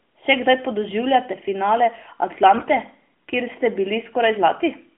Še kdaj podoživljate finale Atlante, kjer ste bili skoraj zlati?